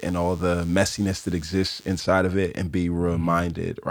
and all the messiness that exists inside of it and be reminded, right?